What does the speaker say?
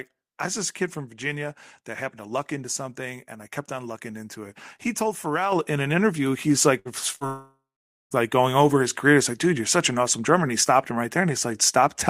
I was this kid from Virginia that happened to luck into something and I kept on lucking into it. He told Pharrell in an interview, he's like, Pharrell like going over his career. He's like, dude, you're such an awesome drummer. And he stopped him right there. And he's like, stop